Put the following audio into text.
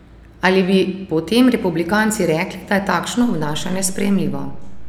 Ali bi potem republikanci rekli, da je takšno obnašanje sprejemljivo?